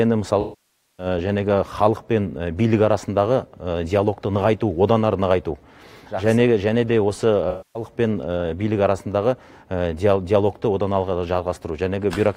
мысалы жәнегі халық пен билік арасындағы диалогты нығайту одан ары нығайту және, де осы халық пен билік арасындағы диалогты одан алға жалғастыру жәнегі